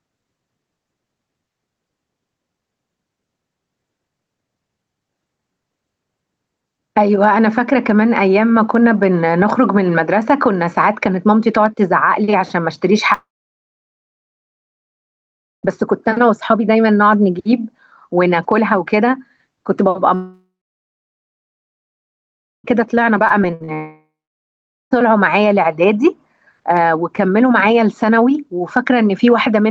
ايوه انا فاكره كمان ايام ما كنا بنخرج من المدرسه كنا ساعات كانت مامتي تقعد تزعق لي عشان ما اشتريش حاجه بس كنت انا واصحابي دايما نقعد نجيب وناكلها وكده كنت ببقى كده طلعنا بقى من طلعوا معايا لاعدادي آه، وكملوا معايا لثانوي وفاكره ان في واحده